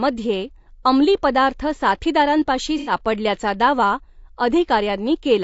शहरामध्ये अमली पदार्थ साथीदारांपाशी सापडल्याचा दावा अधिकाऱ्यांनी केला.